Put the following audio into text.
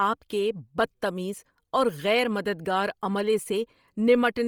آپ کے بدتمیز اور غیر مددگار عملے سے نمٹنے